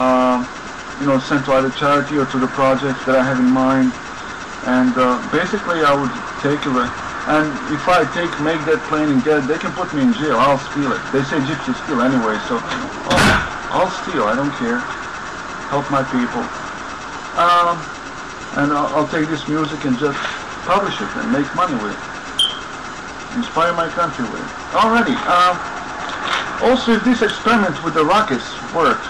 uh you know sent to either charity or to the projects that I have in mind and uh, basically I would take a and if I take, make that plane and get it, they can put me in jail. I'll steal it. They say gypsies steal anyway, so I'll, I'll steal. I don't care. Help my people. Um, and I'll, I'll, take this music and just publish it and make money with it. Inspire my country with it. Alrighty. Uh, also, if this experiment with the rockets worked